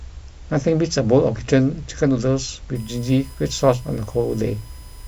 nothing beats a bowl of kitchen chicken noodles with zingy red sauce on the cold day